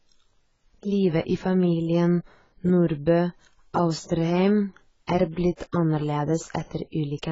Livet i familien Nordbø Austrheim er blitt annerledes etter ulykken.